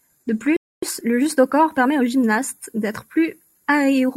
De plus, le justaucorps permet au gymnaste d'être plus